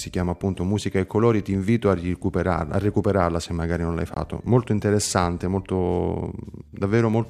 si chiama appunto Musica e colori, ti invito a recuperarla, a recuperarla se magari non l'hai fatto. Molto interessante, molto davvero molto